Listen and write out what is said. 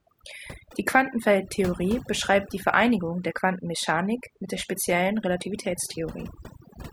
Die Quantenfeldtheorie beschreibt die Vereinigung der Quantenmechanik mit der Speziellen Relativitätstheorie.